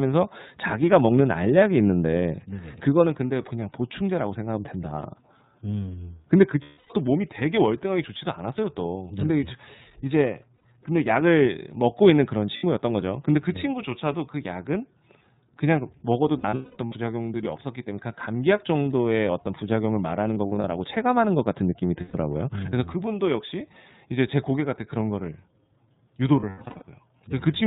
하면서 자기가 먹는 알약이 있는데 네네. 그거는 근데 그냥 보충제라고 생각하면 된다. 음. 근데 그 또 몸이 되게 월등하게 좋지도 않았어요 또. 근데 이제 근데 약을 먹고 있는 그런 친구였던 거죠. 근데 그 네. 친구조차도 그 약은 그냥 먹어도 나는 어떤 부작용들이 없었기 때문에 그냥 감기약 정도의 어떤 부작용을 말하는 거구나라고 체감하는 것 같은 느낌이 들더라고요. 음. 그래서 그분도 역시 이제 제 고객한테 그런 거를 유도를 하더라고요. 네. 그